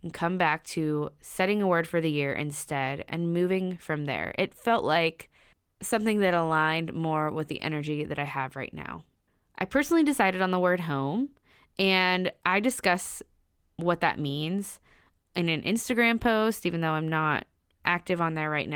and come back to setting a word for the year instead and moving from there. It felt like something that aligned more with the energy that I have right now. I personally decided on the word home, and I discuss what that means in an Instagram post, even though I'm not active on there right